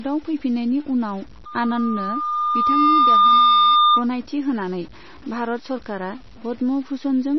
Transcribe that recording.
फैफिननायनि उनाव, आनंदनो बिथांनि देरहानायनि गनायथि होनानै भारत सरकारआ पद्म' भुषणजों